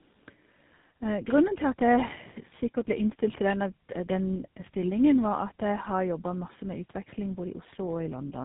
Grunnen til at jeg sikkert ble innstilt til den avd den stillingen, var at jeg har jobba masse med utveksling både i Oslo og i London.